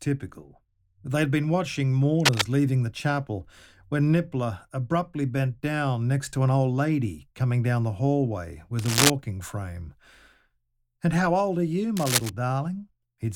typical. They'd been watching mourners leaving the chapel when Nippler abruptly bent down next to an old lady coming down the hallway with a walking frame. And how old are you, my little darling? he'd